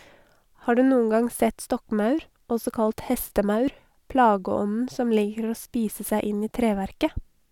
Har du noen gang sett stokkmaur, også kalt hestemaur , plageånden som liker å spise seg inn i treverket?